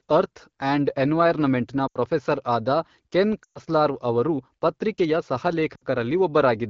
Earth and ಎನ್ವೈರ್ನಮೆಂಟ್ನ professor ಆದ Ken Carslaw ಅವರು ಪತ್ರಿಕೆಯ ಸಹ ಲೇಖಕರಲ್ಲಿ ಒಬ್ಬರಾಗಿದ್ದರು.